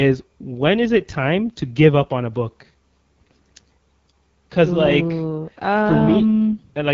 is, when is it time to give up on a book? Because like um, for me, um, like